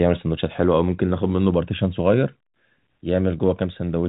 بيعمل سندوتشات حلوه او ممكن ناخد منه بارتيشن صغير يعمل جوه كام سندوتش